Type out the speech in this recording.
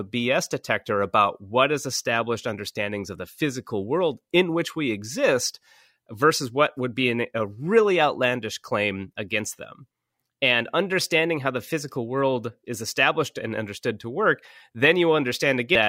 BS detector about what is established understandings of the physical world in which we exist versus what would be an, a really outlandish claim against them. And understanding how the physical world is established and understood to work, then you understand again that